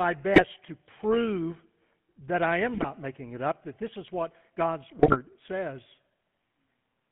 my best to prove that I am not making it up, that this is what God's Word says